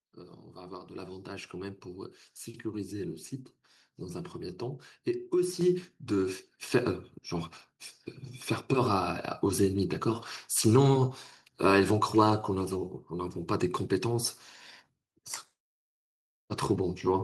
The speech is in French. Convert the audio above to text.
Euh, on va avoir de l'avantage quand même pour euh, sécuriser le site dans un premier temps et aussi de f- faire, euh, genre, f- faire peur à- à- aux ennemis, d'accord? Sinon, euh, ils vont croire qu'on n'avons qu'on n'avons pas des compétences. C'est pas trop bon, tu vois.